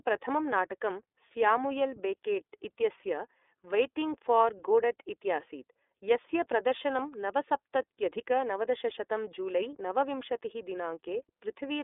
प्रथमं नाटकं Samuel Beckett इत्यस्य वेय्टिंग् ऴार् गोडट् इत्यासीत्, यस्य प्रदर्शनं नवसप्तत्यधिक नवदशशतं जुलै नवविंशतिः दिनाङ्के पृथ्वी